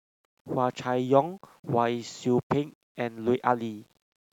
Hua Chai Yong Wang Sui Pick and Lut Ali